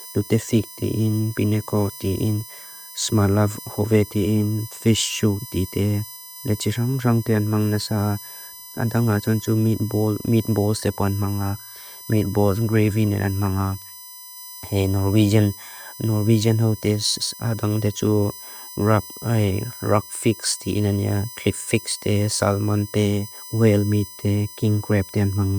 lutethik tite hian, pineko tite hian, smalav hove tite hian, fish soup tite. Lechirang rang tite an man nasa. Antil itu, meatballs tipe an man nasa. Meatballs gravy ne an man nasa. Norwegian, Norwegian hau tis, antil itu, rockfish tite nia. Clifffish tite, salmon tite, whale meat tite, king crab tite an man